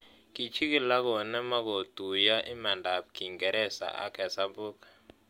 Kichig'il ako nem ako tuyo imanda ap kingereza ak hesabuk